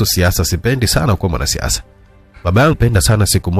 siasa. Sipendi sana kuwa mwanasiasa. Baba yangu alipenda sana siku